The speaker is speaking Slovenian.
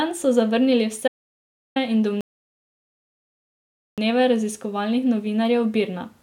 so zavrnili vse in domneve raziskovalnih novinarjev Birna.